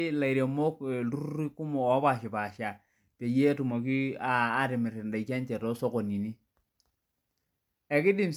lairemok iltururi kumok opaasha petumoki atimir ndaki enye tosokonini ekidim